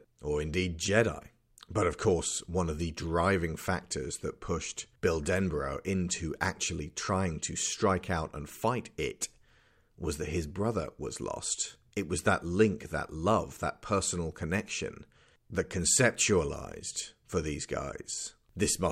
or indeed Jedi but of course, one of the driving factors that pushed Bill Denbrough into actually trying to strike out and fight it was that his brother was lost. It was that link, that love, that personal connection that conceptualized for these guys this must